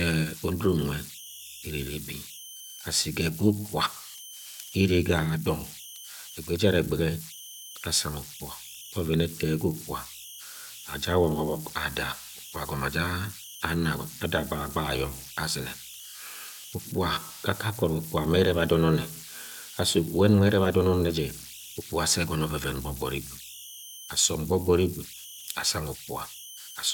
yẹ onuron nusẹ ẹrẹ ene bi asi ga ẹgbẹ ejaru ẹgbẹgẹ asang okupa, ọvẹn ẹto yẹ ga okpuga aja awọnọ ọbọk ada agọno aja-a-ana bọ. ada gbahagbaha ayo. azine okpuga ga akakẹ ọrọk okpuga mẹ ẹrẹbẹ adọn ọnne jẹ okpuga asi egonọ ovẹn gbogbori gwud asọn gbọgbori gwud asang okpuga aso̠n